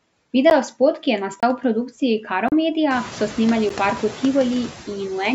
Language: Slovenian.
Videospot, ki je nastal v produkciji Karo media, so snemali v parku Tivoli in v